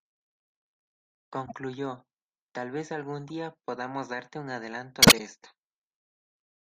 Concluyó: "Tal vez algún día podamos darte un adelanto de esto".